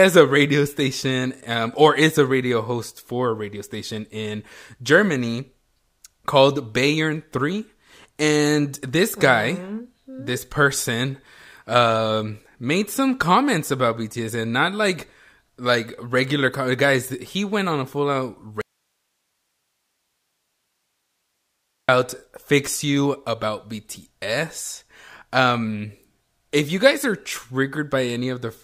has a radio station, um, or is a radio host for a radio station in Germany called Bayern 3. And this guy, mm-hmm. this person, um, made some comments about BTS and not like like regular com- guys. He went on a full out about "Fix You," about BTS. Um, if you guys are triggered by any of the